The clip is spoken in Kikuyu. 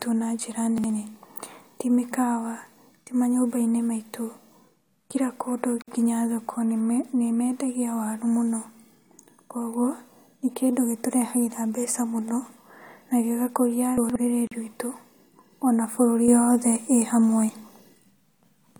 na njĩra nene, ti mĩkawa, ti manyũmba-inĩ maitu, kira kũndũ nginya thoko andũ nĩmendagia waru mũno. Kũoguo nĩ kĩndũ gĩtũrehagĩra mbeca mũno na gĩgakũria rũrĩrĩ ruitũ ona bũrũri o wothe ĩ hamwe.